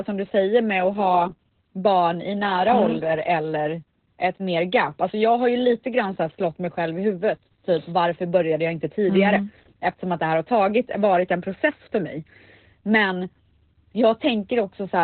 som du säger med att ha barn i nära mm. ålder eller ett mer gap. Alltså jag har ju lite grann så slått mig själv i huvudet. Typ varför började jag inte tidigare? Mm. Eftersom att det här har tagit, varit en process för mig. Men jag tänker också så här